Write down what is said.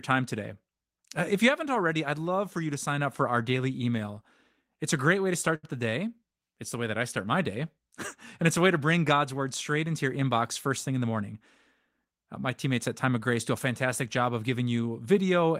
time today. Uh, if you haven't already, I'd love for you to sign up for our daily email. It's a great way to start the day. It's the way that I start my day. and it's a way to bring God's word straight into your inbox first thing in the morning. Uh, my teammates at Time of Grace do a fantastic job of giving you video